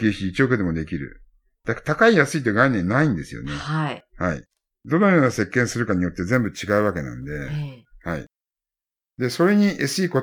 きるし、1億でもできる。だから高い安いって概念ないんですよね。はい。はい。どのような設計にするかによって全部違うわけなんで、はい。で、それに SE 答